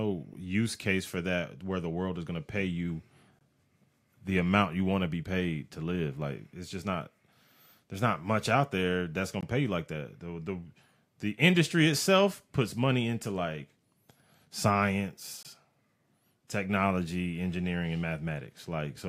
no use case for that where the world is gonna pay you the amount you want to be paid to live. Like it's just not. There's not much out there that's gonna pay you like that. The the the industry itself puts money into like science, technology, engineering, and mathematics. Like, so